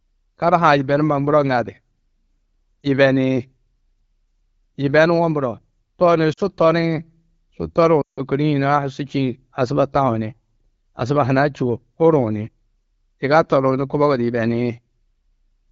karaha-ã yibenuma muro ŋadu yibeniĩ. Yibenuwo muro tooni su toriĩ su torruũ kôkori-ĩ yuna-ã ha su ĉîĩ asuba tau ni asuba huna čûo huruũ ni yiga torruũ ni kubogo di yibeyiniĩ.